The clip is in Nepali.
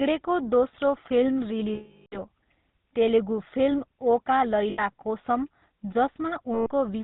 हेगडेको दोस्रो film release Telugu film Oka Laila Kosam, जसमा उनको